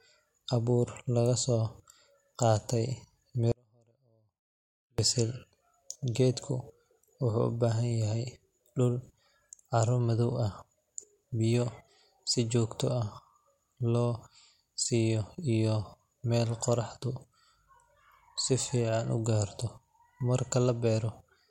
abuur lagasoqaatey mira lisey . Gedku wuxu ubahanyahy dul caro madoob biyo sijoogto ah loosiyo iyo mel qoraxdu sifican ugaarto. Marka labeero